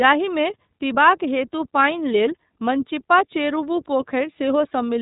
जाहिमे पीबाक हेतु पानि लेल मनचिप्पा चेरुवु पोखरि सेहो सम्मिलित